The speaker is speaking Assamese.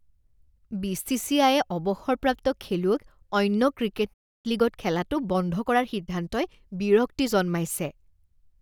বি.চি.চি.আইয়ে অৱসৰপ্ৰাপ্ত খেলুৱৈক অন্য ক্ৰিকেট লীগত খেলাটো বন্ধ কৰাৰ সিদ্ধান্তই বিৰক্তি জন্মাইছে।